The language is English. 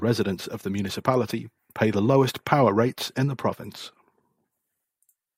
residents of the municipality pay the lowest power rates in the province.